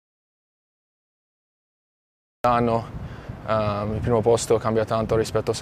capodanno, um, il primo posto cambia tanto rispetto al